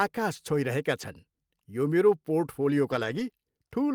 आकाश छोइरहेका छन्! यो मेरो पोर्टफोलियोका लागि ठुलो